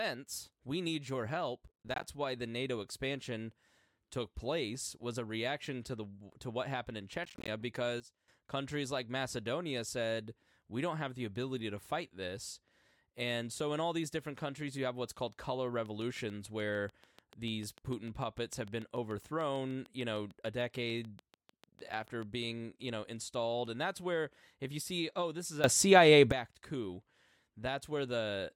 defense. We need your help." That's why the NATO expansion took place was a reaction to the to what happened in Chechnya because countries like Macedonia said we don't have the ability to fight this. And so in all these different countries you have what's called color revolutions where these Putin puppets have been overthrown, you know, a decade after being, you know, installed and that's where if you see oh this is a CIA backed coup that's where the